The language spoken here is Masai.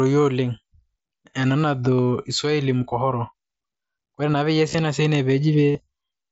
etoyu oleng'. Ena najo iswahili [mkohoro]. Ore naa pee eesi ena siai na pee eji pee